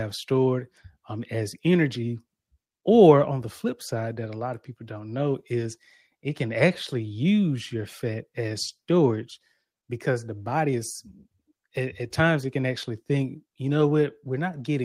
have stored um, as energy. Or on the flip side, that a lot of people don't know is it can actually use your fat as storage because the body is at, at, times it can actually think, you know what, we're not getting